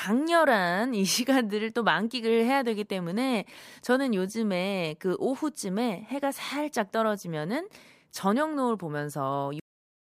강렬한 이 시간들을 또 만끽을 해야 되기 때문에 저는 요즘에 그 오후쯤에 해가 살짝 떨어지면은 저녁 노을 보면서